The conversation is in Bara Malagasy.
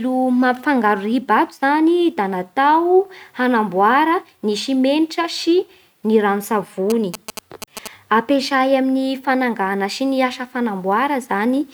milo mapifangaro rihibato zany da natao hanamboara ny simenitra ny rano-tsavony. Ampiasa amin'ny fanagana sy ny asa fanamboara zany